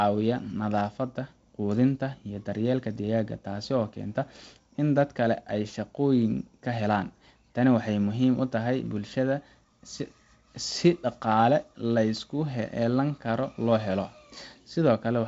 caawiya nadaafadda, quudinta, iyo daryeelka digaagga, taasoo keenta in dad kale ay shaqooyin ka helaan. Tani waxay muhiim u tahay bulshada si dhaqaale la isku halleyn karo loo helo. Sidoo kale,